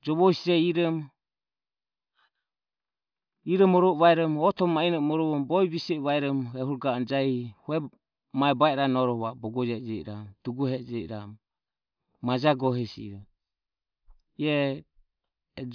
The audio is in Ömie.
jovo sise iromo iro morove vaeromo ga anue o mueno e morovoromo ga anue jahi hue baje e mae va irono bogoje e jio iramu maja go hesi iae e